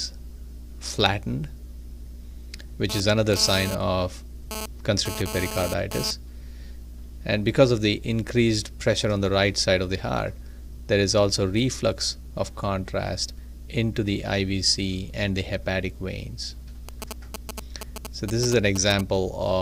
flattened, which is another sign of constrictive pericarditis. And because of the increased pressure on the right side of the heart, there is also reflux of contrast into the IVC and the hepatic veins. So this is an example